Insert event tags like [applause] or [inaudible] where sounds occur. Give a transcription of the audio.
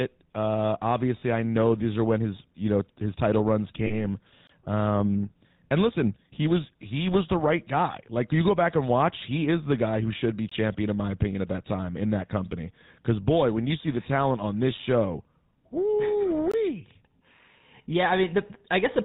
it. Uh, obviously, I know these are when his you know his title runs came. Um, and listen, he was he was the right guy. Like you go back and watch, he is the guy who should be champion, in my opinion, at that time in that company. Because boy, when you see the talent on this show, woo [laughs] Yeah, I mean, the I guess the